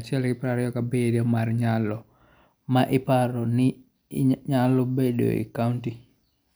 127 mar nyalo ma iparo ni nyalo bedoe e kaunti.